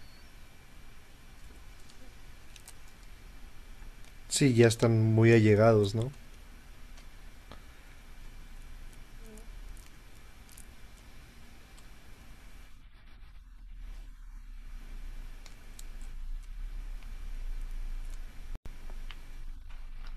Sí, ya están muy allegados, ¿no?